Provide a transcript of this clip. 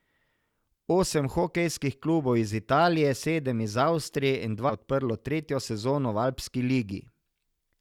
Osem hokejskih klubov iz Italije, sedem iz Avstrije in dva odprlo tretjo sezono v alpski ligi.